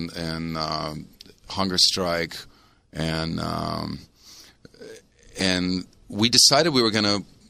and uh, Hunger Strike and um, and we decided we were going to